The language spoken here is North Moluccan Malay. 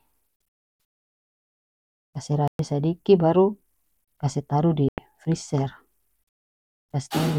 kase rabe sadiki baru kase taru di friser kase taru di